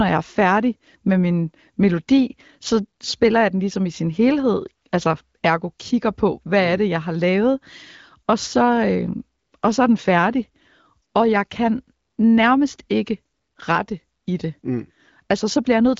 når jeg er færdig med min melodi, så spiller jeg den ligesom i sin helhed, altså ergo kigger på, hvad er mm. det, jeg har lavet. Og så, øh, og så er den færdig, og jeg kan nærmest ikke rette i det. Mm. Altså, så bliver jeg nødt